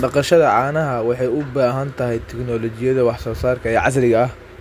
Dhaqashada caanaha waxay u baahan tahay tignoolajiyada wax soo saarka ee casriga ah.